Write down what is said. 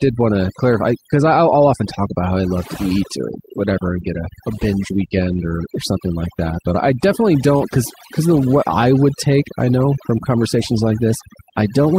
did want to clarify because I'll, I'll, often talk about how I love to eat or whatever and get a, a binge weekend or, or something like that. But I definitely don't because because of what I would take, I know from conversations like this, I don't want